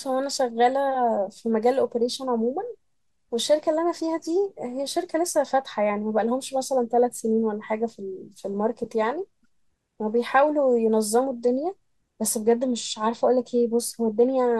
هو انا شغاله في مجال الاوبريشن عموما والشركه اللي انا فيها دي هي شركه لسه فاتحه يعني مبقالهمش مثلا ثلاث سنين ولا حاجه في ال- في الماركت يعني وبيحاولوا ينظموا الدنيا بس بجد مش عارفه اقولك ايه بص هو الدنيا